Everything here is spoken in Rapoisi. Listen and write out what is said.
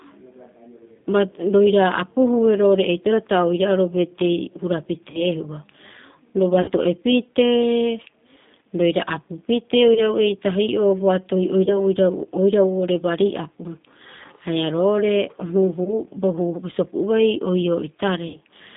bato, roira apuhue roo'ore eitaroo ta oira'oro birth day a hura piteehua. Ro bato'e pitee, roira apu pitee oirau eitahi'oo boatoi oirau, oirau, oirau, oo'ore bari apu. Haia roo'ore huuhuu bo huu, bo suku'ubai oioo'itarei.